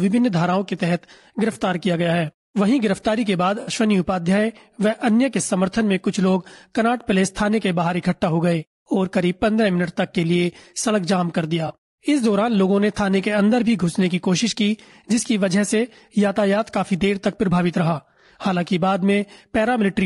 विभिन्न धाराओं के तहत गिरफ्तार किया गया है वहीं गिरफ्तारी के बाद अश्वनी उपाध्याय व अन्य के समर्थन में कुछ लोग कनाट प्लेस थाने के बाहर इकट्ठा हो गए और करीब पंद्रह मिनट तक के लिए सड़क जाम कर दिया इस दौरान लोगों ने थाने के अंदर भी घुसने की कोशिश की जिसकी वजह से यातायात काफ़ी देर तक प्रभावित रहा हालांकि बाद में पैरामिलिट्री